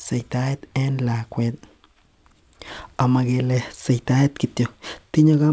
soitaet en lakwet omo kele soitaet kityok tinye